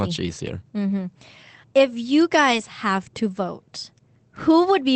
much easier. Mm-hmm. If you guys have to vote, who would be